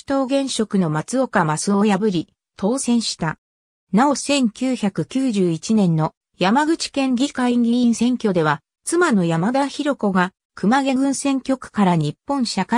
党現職の松岡増を破り、当選した。なお1991年の山口県議会議員選挙では、妻の山田博子が熊毛郡選挙区から日本社会